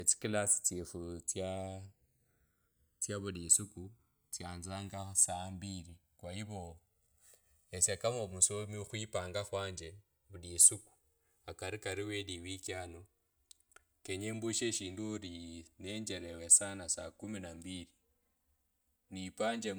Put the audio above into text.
etsikila si tsiefu tsiaa tsya vulisiku tsanzanga saa mbili kwa hiy esie kama omusomi kwapanda khwanje vulisiku okarikari we liwiki ano kenye embushe shindu ori nenjelewa sana saa kume na mbiri nipanje